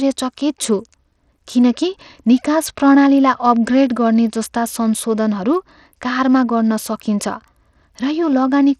आश्चर्यचकित छु किन कि निकास प्रणालीलाई अपग्रेड गर्ने जस्ता संशोधनहरू कारमा गर्न सकिन्छ र यो लगानीको